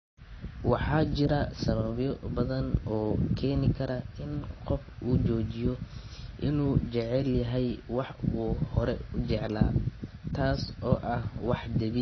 Waxaa jira sababyo badan oo keeni kara in qof uu joojiyo inuu jecel yahay wax uu hore u jeclaa, taas oo ah wax